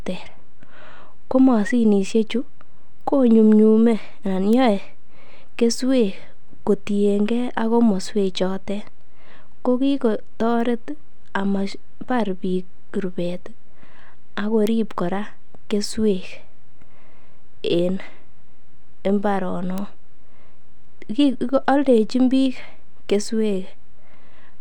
terter. Ko moshinishechu konyunyume anan yoe keswek kotienge ak komoswechotet ko kigotoret ama bar biik rupet ak korib kora keswek en mbaronok. Aldechin biik keswek